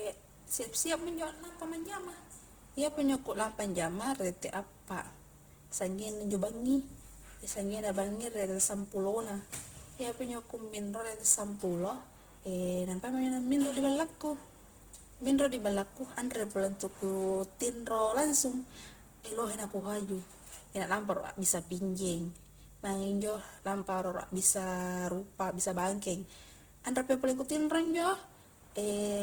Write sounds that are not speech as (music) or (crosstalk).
siap-siapma injo alampama anjama, iyapa njo kulapa njama ri tette appa, sanggengna injo bangi, sanggengna bangi tete samppulona, iyapi injo ku minro tette sampulo (hesitation) namoaima njo la minro ri ballakku, minroa di ballakku anre pole ntu ku tinro langsung, (hesitation) lohe la kuhaju, (hesitation) la lampa a ro abissa pinjeng, mang injo lampa a loro abbisa rupa abbissa bangkeng, anreppa njo pole kutinro injo,